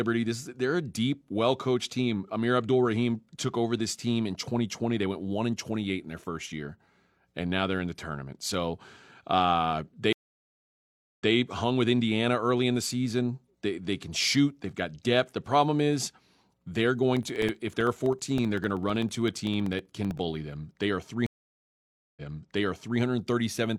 Liberty. This they're a deep, well coached team. Amir Abdur-Rahim took over this team in 2020. They went one and 28 in their first year, and now they're in the tournament. So. Uh, they hung with Indiana early in the season. They, they can shoot. They've got depth. The problem is, they're going to if they're 14 they're going to run into a team that can bully them they are 337th